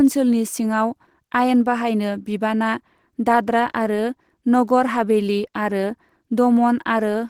ओनसोलनि सिङाव आयेन बाहायनो बिबाना दाद्रा आरो नगर हावेली आरो दमन आरो